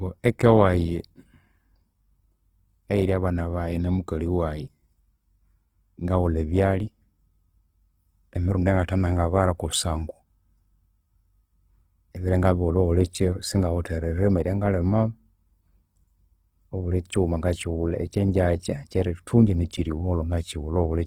Eka wayi, eyiri abana bayi namukali wayi ngaghulha ebyalya emirundi eyangathe nangabara kusangwa ebyalya ngabighulha bulikyiru singawithe eririma eryanagalimamu. Obulikyighuma ngakyighulha ekyenjakya, ekyerithunji nekyerigholho ngakyighulha